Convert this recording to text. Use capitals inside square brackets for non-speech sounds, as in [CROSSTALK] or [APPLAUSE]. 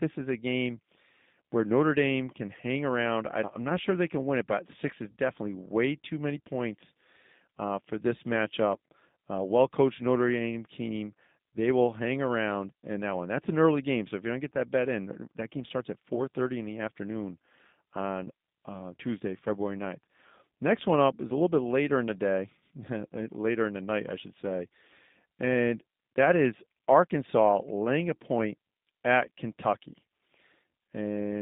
this is a game where Notre Dame can hang around. I don't, I'm not sure they can win it, but six is definitely way too many points uh, for this matchup. Uh, well coached Notre Dame team. They will hang around in that one. That's an early game, so if you don't get that bet in, that game starts at 4:30 in the afternoon on uh, Tuesday, February 9th. Next one up is a little bit later in the day, [LAUGHS] uh, later in the night, I should say. And that is Arkansas laying a point at Kentucky. And